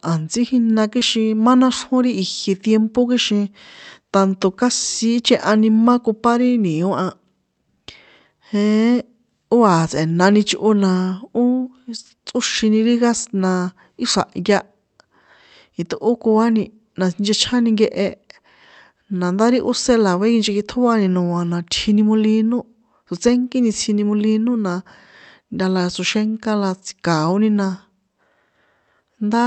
a̱ntsí jína kixin má náxrjón ri ijie tiempo kixin tanto casi ichehani ma cupá ri ni̱o a, jeen ó a̱ tsꞌe̱nani chꞌo na ó, tsꞌóxin ri gas, na í xra̱hay, iṭꞌókoáni na nchechjáni nkehe, nada ti ósé la vekinchekiṭjóani noa la tjini molino tsotsénkíni tsjini molino na, ntala tsoxenka la tsji̱ka̱oni na, ndá